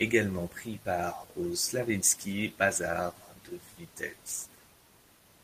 également pris part au Slavianski bazar de Vitebsk.